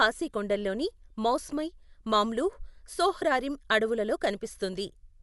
ఖాసీ కొండల్లోని మౌస్మై, మామ్లుహ్, సోహ్రారిమ్ అడవులలో కనిపిస్తుంది.